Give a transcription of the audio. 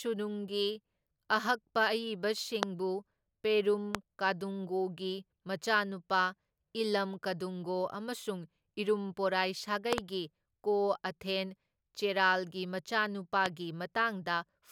ꯁꯨꯅꯨꯡꯒꯤ ꯑꯍꯛꯄ ꯑꯏꯕꯁꯤꯡꯕꯨ, ꯄꯦꯔꯨꯝ ꯀꯥꯗꯨꯡꯒꯣꯒꯤ ꯃꯆꯥꯅꯨꯄꯥ ꯏꯂꯝ ꯀꯗꯨꯡꯒꯣ ꯑꯃꯁꯨꯡ ꯏꯔꯨꯝꯄꯣꯔꯥꯏ ꯁꯥꯒꯩꯒꯤ ꯀꯣ ꯑꯊꯦꯟ ꯆꯦꯔꯥꯜꯒꯤ ꯃꯆꯨꯅꯨꯄꯥꯒꯤ ꯃꯇꯥꯡꯗ